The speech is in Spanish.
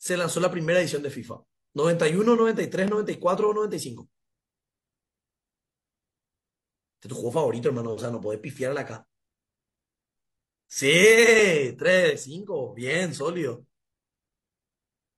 se lanzó la primera edición de FIFA? Noventa noventa y y uno, noventa y tres, noventa y cuatro o 95? Este es tu juego favorito, hermano. O sea, no podés pifiarla acá. Sí, tres, cinco, bien, sólido.